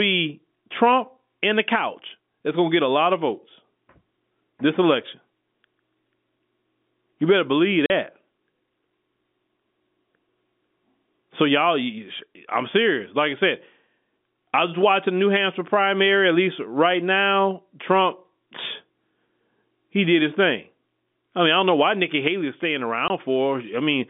be Trump and the couch. It's going to get a lot of votes this election. You better believe that. So y'all, I'm serious. Like I said, I was watching New Hampshire primary, at least right now. Trump, he did his thing. I mean, I don't know why Nikki Haley is staying around for. I mean,